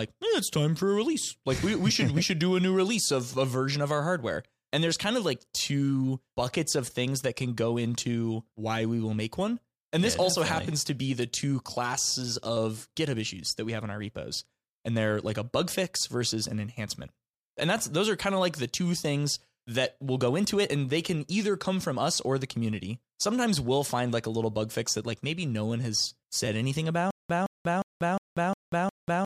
like, it's time for a release. Like we, we should we should do a new release of a version of our hardware. And there's kind of like two buckets of things that can go into why we will make one. And this yeah, also definitely. happens to be the two classes of GitHub issues that we have in our repos. And they're like a bug fix versus an enhancement. And that's those are kind of like the two things that will go into it and they can either come from us or the community. Sometimes we'll find like a little bug fix that like maybe no one has said anything about,